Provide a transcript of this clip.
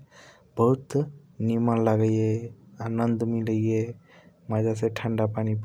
बहुत निमन लागैया आनाद मिलैया । मज़ा से ठंडा पानी